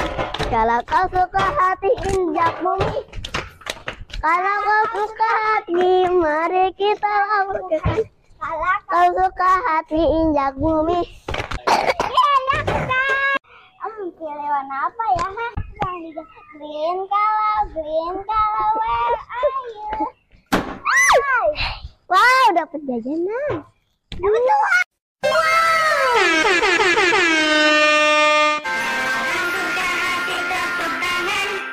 Kalau kau suka hati injak bumi Kalau kau suka hati mari kita lakukan Kalau kau suka hati injak bumi kan? Pilih warna apa ya? Green kalau green kalau where are you? Wow, dapat jajanan. Dapat Wow.